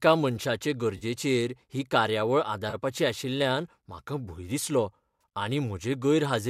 एका मनशाचे गरजेचेर ही कार्यावळ आदारपाची आशिल्ल्यान म्हाका भंय दिसलो आनी म्हजे गैरहाजीरींत